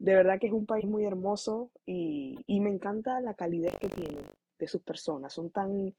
de verdad que es un país muy hermoso y, y me encanta la calidez que tiene de sus personas. Son tan,